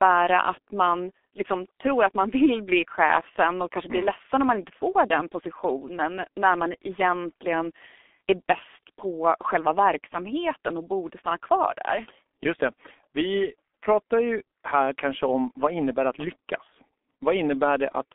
innebära att man liksom tror att man vill bli chefen och kanske blir mm. ledsen om man inte får den positionen när man egentligen är bäst på själva verksamheten och borde stanna kvar där? Just det. Vi pratar ju här kanske om vad innebär att lyckas? Vad innebär det att